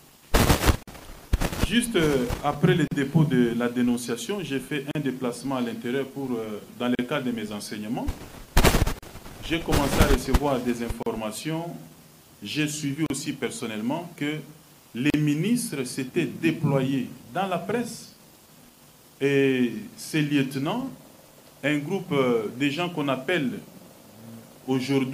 juste euh, après le dépôt de la dénonciation, j'ai fait un déplacement à l'intérieur pour, euh, dans le cadre de mes enseignements. J'ai commencé à recevoir des informations. J'ai suivi aussi personnellement que les ministres s'étaient déployés dans la presse. Et ces lieutenants, un groupe euh, de gens qu'on appelle aujourd'hui